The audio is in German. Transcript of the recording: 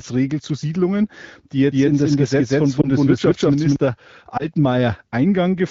zu Siedlungen, die jetzt in das Gesetz von Bundeswirtschaftsminister Altmaier Eingang